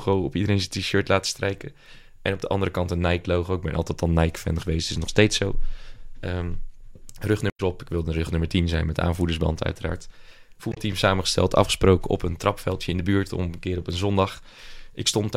logo op iedereen zijn t-shirt laten strijken. En op de andere kant een Nike-logo. Ik ben altijd al Nike-fan geweest, is nog steeds zo. Ehm, rugnummers erop. Ik wilde rugnummer 10 zijn met aanvoerdersband uiteraard. Voetbalteam samengesteld, afgesproken op een trapveldje in de buurt om een keer op een zondag. Ik stond